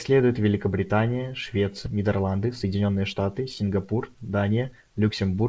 следуют Великобритания, Швеция, Нидерланды, Соединённые Штаты, Сингапур, Дания, Люксембург